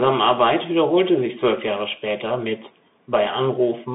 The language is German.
Zusammenarbeit wiederholte sich zwölf Jahre später mit "Bei Anruf